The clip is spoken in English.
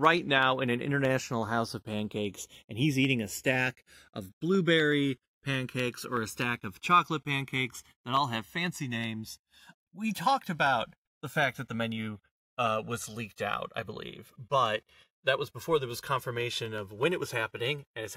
right now in an international house of pancakes, and he's eating a stack of blueberry pancakes or a stack of chocolate pancakes that all have fancy names. We talked about the fact that the menu uh, was leaked out, I believe, but that was before there was confirmation of when it was happening and it's